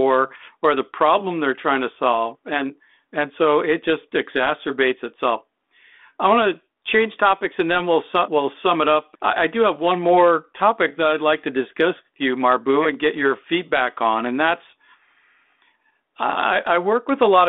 for or the problem they're trying to solve. And and so it just exacerbates itself. I want to change topics and then we'll su- we'll sum it up. I-, I, do have one more topic that I'd like to discuss with you, Marbue, and get your feedback on, and that's. I, I work with a lot